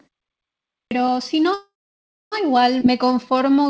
Pero si no, igual me conformo